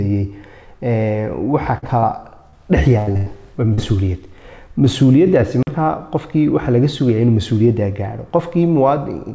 helayay waxaa kala dhex yaallaa waa mas-uuliyad mas-uuliyaddaasi markaa qofkii waxaa laga sugaya inuu mas-uuliyaddaa gaadho qofkii muwaadin